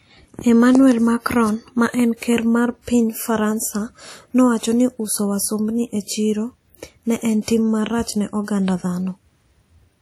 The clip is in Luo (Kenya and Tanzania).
Emmanuel Macron ma en ker mar piny Faransa, nowacho ni uso wasumbini e chiro ne en "tim marach ne oganda dhano".